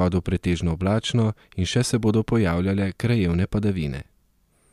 zahodu pretežno oblačno in še se bodo pojavljale krajevne padavine.